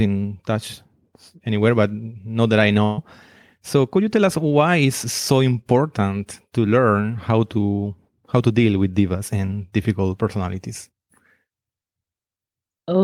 touched anywhere, but not that I know. So could you tell us why it's so important to learn how to how to deal with divas and difficult personalities?